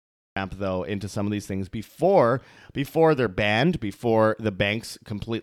ramp though into some of these things before before they're banned, before the banks completely